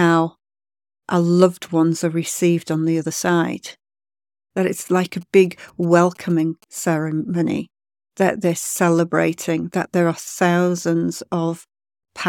how our loved ones are received on the other side. That it's like a big welcoming ceremony, that they're celebrating, that there are thousands of